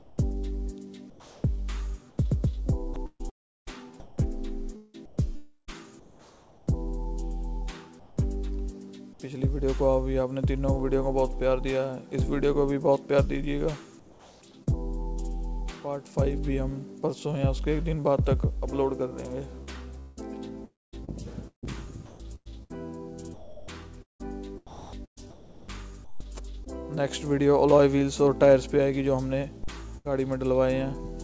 को अभी आपने तीनों वीडियो को बहुत प्यार दिया है इस वीडियो को भी बहुत प्यार दीजिएगा पार्ट फाइव भी हम परसों या उसके एक दिन बाद तक अपलोड कर देंगे नेक्स्ट वीडियो अलॉय व्हील्स और टायर्स पे आएगी जो हमने गाड़ी में डलवाए हैं